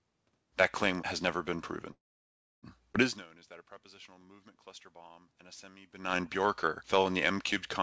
That claim has never been proven. is known is that a prepositional movement cluster bomb and a semi benign Bjorker fell in the M cubed